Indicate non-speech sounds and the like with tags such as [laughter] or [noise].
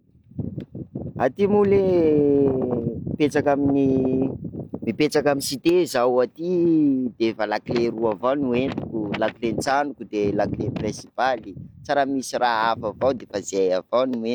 Aty moa ley [hesitation] mipetraka amin'ny- mipetraka amin'ny cité zaho aty, de fa lakile roa avao no entiko, lakilen'ny tranoko de lakilen'ny prinsipaly, tsa raha misy raha hafa avao fa de fa zay avao no